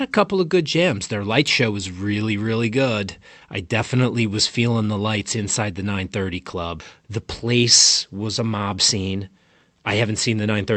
a couple of good jams. Their light show was really, really good. I definitely was feeling the lights inside the 930 Club. The place was a mob scene. I haven't seen the 930